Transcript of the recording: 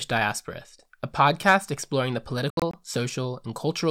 Diasporist, a podcast exploring the political, social, and cultural